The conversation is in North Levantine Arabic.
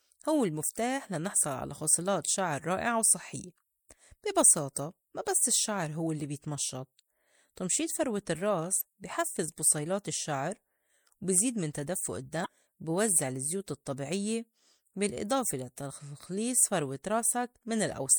هوّ المُفتاح لَنِحصل على خُصُلات شعر رائعة وصحيّة. بي بساطة ما بس الشّعر هوّ لّي بيتمشّط، تمشيط فروة الرّاس بي حفّز بُصيلات الشّعر، وبزيد من تدفُّق الدّم، وبوزّع لزيوت الطبيعيّة، بالإضافة لتخ- ليص فروة راسك من الأوساخ.